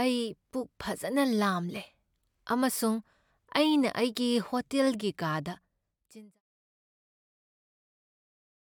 ꯑꯩ ꯄꯨꯛ ꯐꯖꯅ ꯂꯥꯝꯂꯦ, ꯑꯃꯁꯨꯡ ꯑꯩꯅ ꯑꯩꯒꯤ ꯍꯣꯇꯦꯜꯒꯤ ꯀꯥꯗ ꯆꯤꯟꯖꯥꯛ ꯀꯧꯅꯕ ꯍꯣꯠꯅꯗꯨꯅ ꯂꯥꯛꯂꯤ,